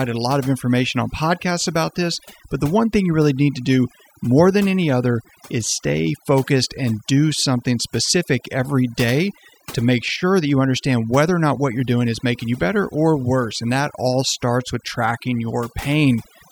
a lot of information on podcasts about this. But the one thing you really need to do more than any other is stay focused and do something specific every day to make sure that you understand whether or not what you're doing is making you better or worse. And that all starts with tracking your pain.